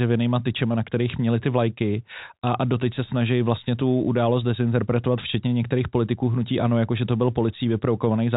dřevěnýma tyčema, na kterých měli ty vlajky a, a doteď se snaží vlastně tu událost dezinterpretovat, včetně některých politiků hnutí ano, jakože to byl policií vyprovokovaný